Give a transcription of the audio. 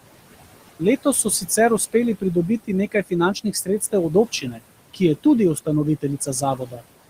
Letos so sicer uspeli pridobiti nekaj finančnih sredstev od občine, ki je tudi ustanoviteljica zavoda.